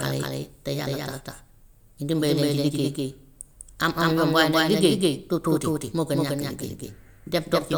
xale yi te yàlla tax, ñu dimbale leen ci liggéey, am-am yombut waaye nag liggéey du tuuti, moo gën ñàkk a liggéey, dem toog